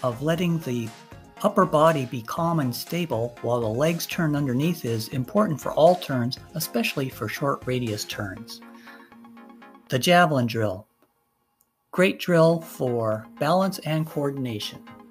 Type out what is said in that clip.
of letting the upper body be calm and stable while the legs turn underneath is important for all turns, especially for short radius turns. The javelin drill. Great drill for balance and coordination.